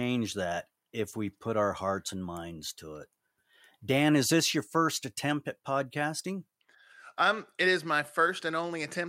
change that if we put our hearts and minds to it. Dan, is this your first attempt at podcasting? Um, it is my first and only attempt